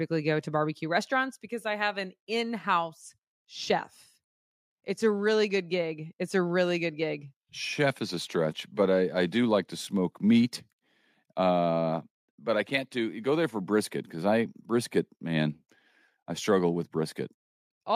typically go to barbecue restaurants because I have an in-house chef. It's a really good gig. It's a really good gig. Chef is a stretch, but I, I do like to smoke meat. Uh, but I can't do go there for brisket because I brisket man I struggle with brisket.